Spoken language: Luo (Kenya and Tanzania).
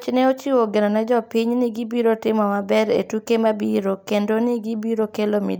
ne ochiwo geno ne jopiny ni gi biro timo maber e tuko mabiro kendo ni gi biro kelo